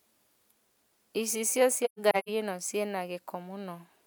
Icicio cia gari ĩno ciĩna gĩko mũno